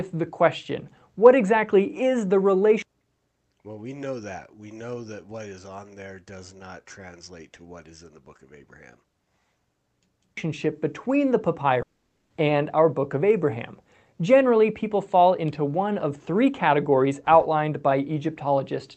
with the question what exactly is the relation? Well, we know that. We know that what is on there does not translate to what is in the Book of Abraham. Relationship between the papyri and our Book of Abraham. Generally, people fall into one of three categories outlined by Egyptologist